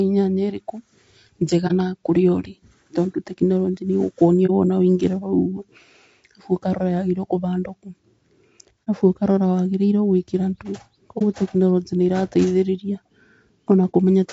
nĩ nyanya ĩrĩkũ njega na kũrĩa ũrĩ, tondũ tekinoronjĩ nĩ ĩgũkuonia wona waingĩra hau ũkarora yagirĩirwo kubandwo kũ, arabu ũkarora wagĩrĩirwo gwĩkĩra ndũ. Koguo tekinoronjĩ nĩ ĩrateithĩrĩria ona kũmenya